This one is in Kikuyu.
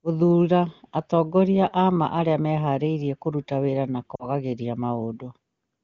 gũthuura atongoria a ma arĩa meharĩirie kũruta wĩra na kwagagĩria maũndũ